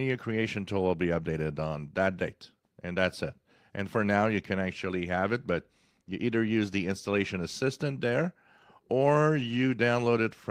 media creation tool will be updated on that date, and that's it? And for now, you can actually have it, but you either use the installation assistant there or you download it